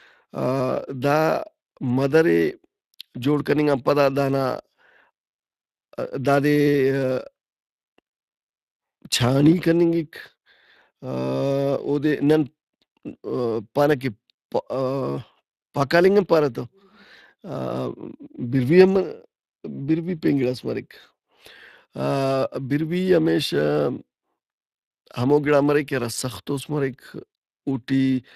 A- the mother ئے جوڑ کننگ ان پدا دانا دادے آ-ا- چھانی کننگک۔ آ-ا- اودے نن پانہ کہ آ-اا- پاکالِنگ ہم پارہ تہ، آ-ا- بِروے ہم مہ بِروے پین گِڑاس مریک۔ آ-ا- بروے ہمیشہ ہمو گڑا مریک کہ ہرا سختوس مرے۔ اوٹی